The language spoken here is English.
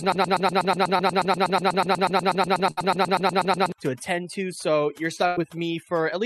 to attend to, so you're stuck with me for at